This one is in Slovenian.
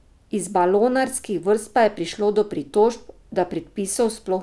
Iz balonarskih vrst pa je prišlo do pritožb, da predpisov sploh